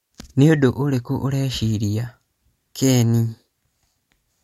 nĩũndũ ũrĩkũ ũreciria ,Ken?